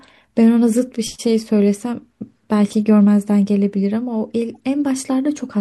ben ona zıt bir şey söylesem belki görmezden gelebilir ama o il, en başlarda çok